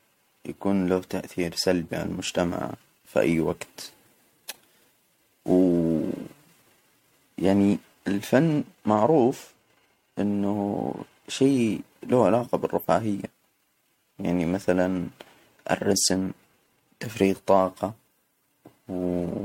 يكون له تأثير سلبي على المجتمع في أي وجت. و يعني الفن معروف إنه شي له علاقة بالرفاهية، يعني مثلا الرسم تفريغ طاقة، و-